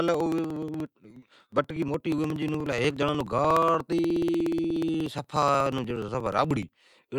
پتا گاڑتی سفا رابڑا